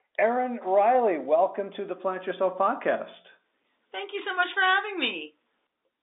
Erin Riley, welcome to the Plant Yourself podcast. Thank you so much for having me.